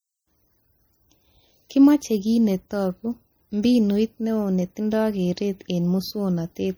Kimachee kit netaku, mbinut neyoo netindoi keret eng muswonotet